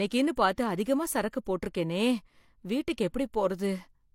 இன்னைக்குன்னு பார்த்து அதிகமா சரக்கு போட்டுருக்கேனே வீட்டுக்கு எப்படி போறது?